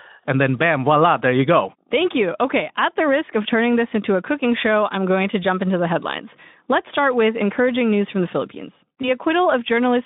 and then bam, voila, there you go. Thank you. Okay, at the risk of turning this into a cooking show, I'm going to jump into the headlines. Let's start with encouraging news from the Philippines the acquittal of journalist